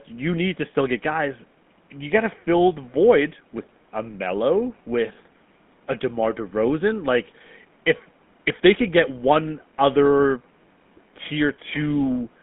you need to still get guys. You got to fill the void with a Melo, with a DeMar DeRozan. Like if if they could get one other tier two